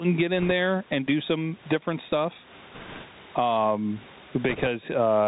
get in there and do some different stuff, um, because uh,